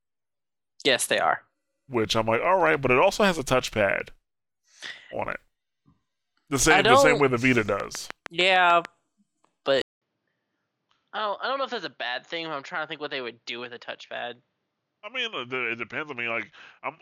Yes, they are. Which I'm like, all right, but it also has a touchpad on it. The same, the same way the Vita does. Yeah, but I oh, don't, I don't know if that's a bad thing. I'm trying to think what they would do with a touchpad. I mean, it depends. I mean, like I'm